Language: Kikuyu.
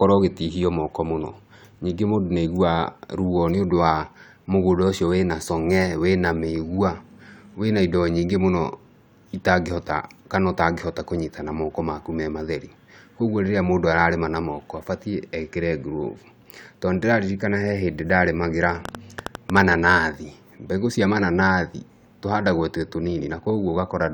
ũgĩtihio moko mũno. Ningĩ mũndũ nĩ aiguaga ruo tondũ wa mũgũnda ũcio wĩna cong'e, wĩna mĩigua, wĩna indo nyingĩ mũno ũtangĩhota kũnyita na moko maku me matheri. Ũguo rĩrĩa mũndũ ararĩma na moko abatiĩ ekĩre ngurovu tondũ nĩ ndĩraririkana he hĩndĩ ndarĩmagĩra mananathi, mbegũ cia mananathi tũhandagwo twĩ tũnini kũguo ũgakora